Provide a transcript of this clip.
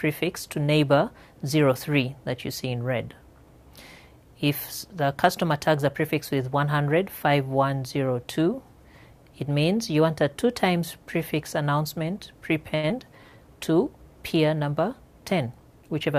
prefix to neighbor 03 that you see in red. If the customer tags a prefix with 100 5102, it means you want a two times prefix announcement prepend to peer number 10, whichever